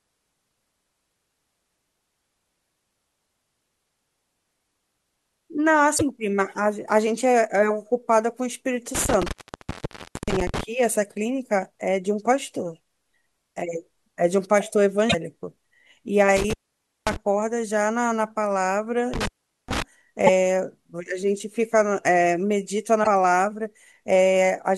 Não, assim, prima, a, a gente é, é ocupada com o Espírito aqui essa clínica é de um pastor, é, é de um pastor evangélico. E aí acorda já na, na palavra, é, a gente fica, é, medita na palavra, é, a